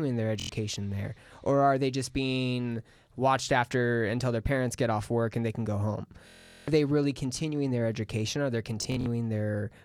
their education there? Or are they just being watched after until their parents get off work and they can go home? they really continuing their education? Are they continuing their